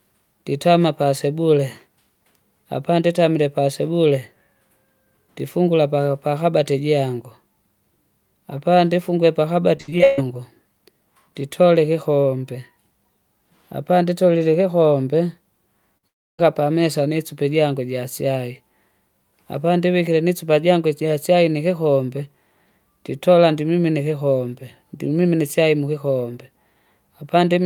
nditama pasebule. Apanditamile pasebule ndifungula apak- pakabati ijangu, apandifungwe pakabati ijngu, nditole ikikombe, apanditolile ikikombe! pamesa nisupa ijangu ijasyai, apandivikile nisupa jangu ijachai nikikombe, nditola ndimimina ikikombe, ndimimina isyai mukikombe. Apandimimine